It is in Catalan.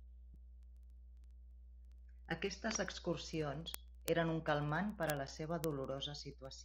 Aquestes excursions eren un calmant per a la seua dolorosa situació.